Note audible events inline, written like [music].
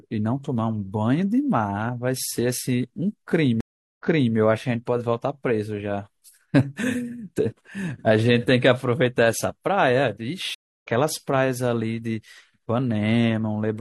e não tomar um banho de mar, vai ser assim um crime. Eu acho que a gente pode voltar preso já. [laughs] Te- A gente tem que aproveitar essa praia. Ixi, aquelas praias ali de Ipanema, um